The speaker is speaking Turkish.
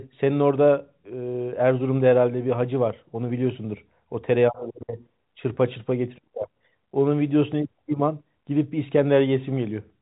senin orada e, Erzurum'da herhalde bir hacı var. Onu biliyorsundur. O tereyağı böyle çırpa çırpa getiriyor. ya. Onun videosunu izlediğim an gidip bir İskender yesim geliyor.